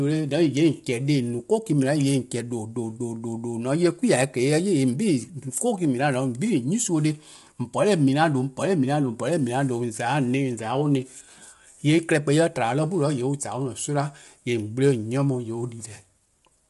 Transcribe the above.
:on chehn dih, :on no 'coki-mina'-a :yee' :on chehn :due' :due'. :mor :on 'ye 'plea' 'de or 'ye 'yi :chio'lo: :yee' :on 'bili: 'korki-mini' :dao' :on 'bili: :on use-or 'neheh' :on po 'nor :mini'-a :due' :on po 'nor :mina'-a :due', :on :za 'o :on ne, :on :za 'o an-a' ne. :mor en klehkpeh eh tba-dih 'de 'gbu, :yee' on :za 'o an-a 'soma' :yee' :on gble-or :on 'nyi on :yee' on di.